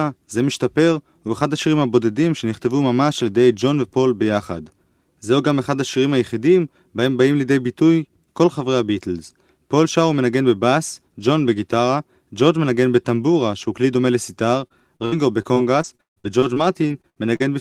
זה משתפר, הוא אחד השירים הבודדים שנכתבו ממש על ידי ג'ון ופול ביחד. זהו גם אחד השירים היחידים בהם באים לידי ביטוי כל חברי הביטלס. פול שר ומנגן בבאס, ג'ון בגיטרה, ג'ורג' מנגן בטמבורה, שהוא כלי דומה לסיטאר, רינגו בקונגס, וג'ורג' מאטין מנגן